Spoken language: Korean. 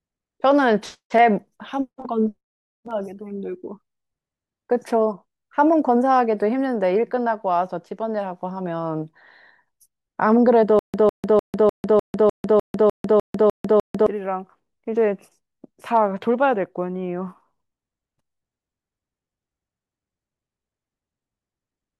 저는 제 한 건, 하기도 힘들고. 그쵸. 한 번 건사하기도 힘든데 일 끝나고 와서 집안일하고 하면 안 그래도 조카들이랑 이제 다 돌봐야 될 거 아니에요.